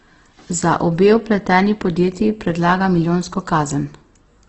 Za obe vpleteni podjetji predlaga milijonsko kazen.